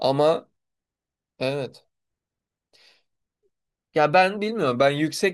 Ama evet. Ya ben bilmiyorum. Ben yüksek